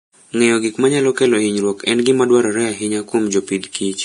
Ng'eyo gik manyalo kelo hinyruok en gima dwarore ahinya kuom jopith kich